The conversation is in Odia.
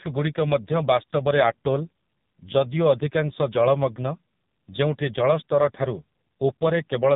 ରିଫ୍‌ଗୁଡ଼ିକ ମଧ୍ୟ ବାସ୍ତବରେ ଆଟୋଲ୍, ଯଦିଓ ଅଧିକାଂଶ ଜଳମଗ୍ନ, ଯେଉଁଠି ଜଳସ୍ତରଠାରୁ ଉପରେ କେବଳ